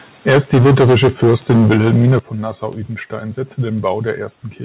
Erst die lutherische Fürstin Wilhelmine von Nassau-Idenstein setzte den Bau der ersten